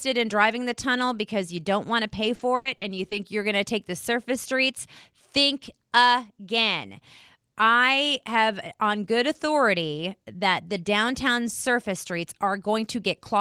in driving the tunnel because you don't want to pay for it and you think you're going to take the surface streets, think again. I have on good authority that the downtown surface streets are going to get